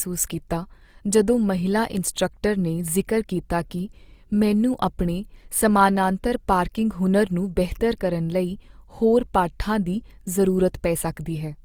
ਮਹਿਸੂਸ ਕੀਤਾ ਜਦੋਂ ਮਹਿਲਾ ਇੰਸਟ੍ਰਕਟਰ ਨੇ ਜ਼ਿਕਰ ਕੀਤਾ ਕਿ ਮੈਨੂੰ ਆਪਣੇ ਸਮਾਨਾਂਤਰ ਪਾਰਕਿੰਗ ਹੁਨਰ ਨੂੰ ਬਿਹਤਰ ਕਰਨ ਲਈ ਹੋਰ ਪਾਠਾਂ ਦੀ ਜ਼ਰੂਰਤ ਪੈ ਸਕਦੀ ਹੈ।